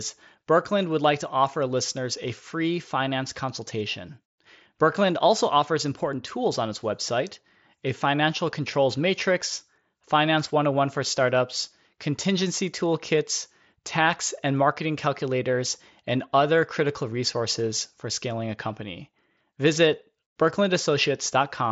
Burkland would like to offer listeners a free finance consultation. Burkland also offers important tools on its website a financial controls matrix, Finance 101 for startups, contingency toolkits, tax and marketing calculators, and other critical resources for scaling a company. Visit burklandassociates.com